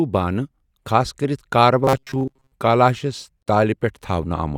بانہٕ، خاص کٔرِتھ کاروا چھُ کالاشَس تالہِ پٛٹھ تھاونہٕ آمت۔